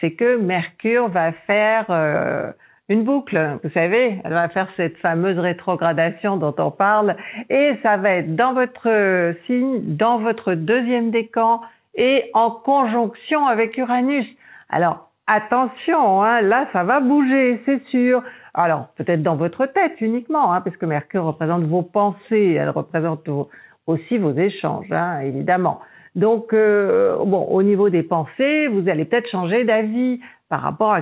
c'est que Mercure va faire euh, une boucle. Vous savez, elle va faire cette fameuse rétrogradation dont on parle, et ça va être dans votre signe, dans votre deuxième décan, et en conjonction avec Uranus. Alors, attention, hein, là, ça va bouger, c'est sûr. Alors, peut-être dans votre tête uniquement, hein, puisque Mercure représente vos pensées, elle représente aussi vos échanges, hein, évidemment. Donc, euh, bon, au niveau des pensées, vous allez peut-être changer d'avis par rapport à